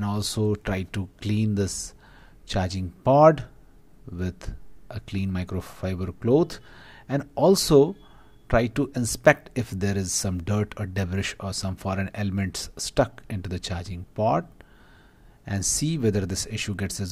also try to clean this charging pod with a clean microfiber cloth and also try to inspect if there is some dirt or debris or some foreign elements stuck into the charging port and see whether this issue gets